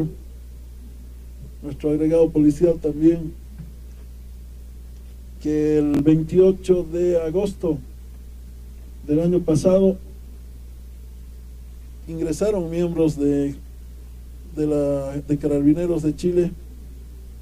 nuestro agregado policial también, que el 28 de agosto del año pasado ingresaron miembros de, de, la, de Carabineros de Chile